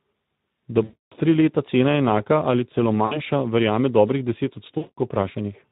Da tri leta cena enaka ali celo manjša, verjame dobrih deset odstotkov vprašanih.